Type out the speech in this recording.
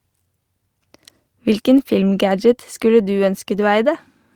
Hvilken film-gadget skulle du ønske du eide?